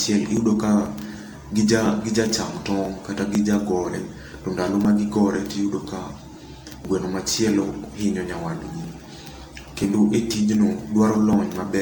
achiel iyudo ka gija gijacham tong' kata gija gore. Ndalo ma gigore tiyudo ka gweno machielo hinyo nyawadgi. Kendo e tij no dwaro lony maber.